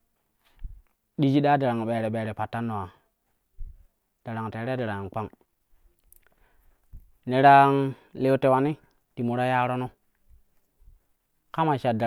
ɗigi ɗa darang ɓere ɓere pattanoa darang terei darangin kpang. Ne ta leu tewani ti mo ta yaarono kama shar